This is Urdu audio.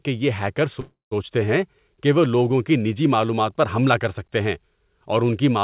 کہ یہ ہیکرز سوچتے ہیں کہ وہ لوگوں کی نجی معلومات پر حملہ کر سکتے ہیں اور ان کی